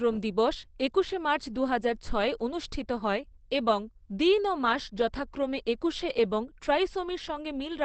দিবস' একুশে মার্চ দুহাজার ছয়ে অনুষ্ঠিত হয় এবং দিন ও মাস যথাক্রমে একুশে এবং ট্রাইসোমির সঙ্গে মিল